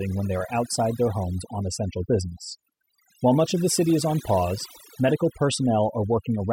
when they are outside their homes on essential business. While much of the city is on pause, medical personnel are working